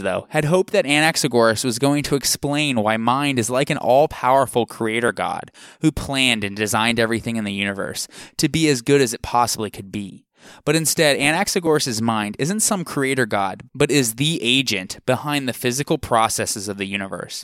though, had hoped that Anaxagoras was going to explain why mind is like an all powerful creator god who planned and designed everything in the universe to be as good as it possibly could be. But instead, Anaxagoras' mind isn't some creator god, but is the agent behind the physical processes of the universe.